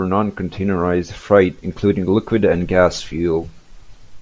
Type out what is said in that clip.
for non-containerised freight, including liquid and gas fuel.